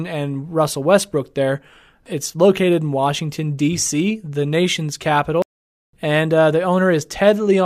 and Russell Westbrook there. It's located in Washington, D.C., the nation's capital and uh, the owner is Ted